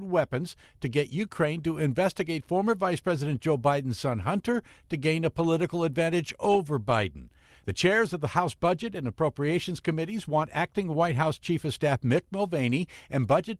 weapons to get Ukraine to investigate former Vice President Joe Biden's son Hunter to gain a political advantage over Biden. The chairs of the House Budget and Appropriations Committees want acting White House Chief of Staff Mick Mulvaney and Budget